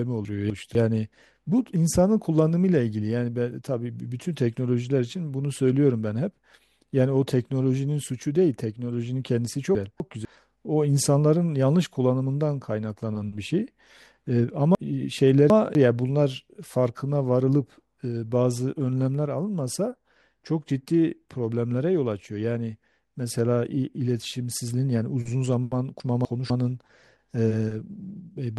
oluşturuyor. Yani bu insanın kullanımıyla ilgili. Yani ben, tabii b- bütün teknolojiler için bunu söylüyorum ben hep. Yani o teknolojinin suçu değil. Teknolojinin kendisi çok güzel. O insanların yanlış kullanımından kaynaklanan bir şey. Ee, ama e, şeyleri ya bunlar farkına varılıp e, bazı önlemler alınmasa çok ciddi problemlere yol açıyor. Yani mesela i- iletişimsizliğin yani uzun zaman konuşmamanın e, e,